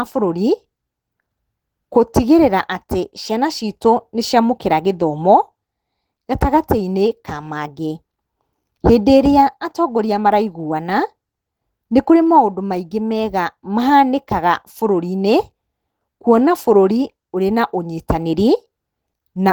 bũrũri, gũtigĩrĩra ciana citũ nĩciamũkĩra gĩthomo gatagatĩ-inĩ ka mangĩ. Hĩndĩ ĩrĩa atongoria maraiguana nĩkũrĩ maũndũ maingĩ mega mahanĩkaga bũrũri-inĩ kuona bũrũri ũrĩ na ũnyitanĩri na